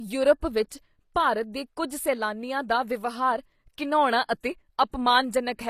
Europe ਵਿੱਚ ਭਾਰਤ ਦੇ ਕੁੱਝ ਸੈਲਾਨੀਆਂ ਦਾ ਵਿਵਹਾਰ ਘਿਣਾਉਣਾ ਅਤੇ ਅਪਮਾਨਜਨਕ